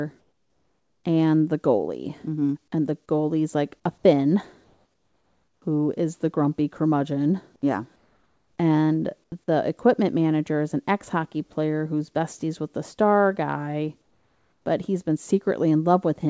and the goalie. Mm-hmm. And the goalie's like a Finn, who is the grumpy curmudgeon. Yeah. And the equipment manager is an ex hockey player who's besties with the star guy, but he's been secretly in love with him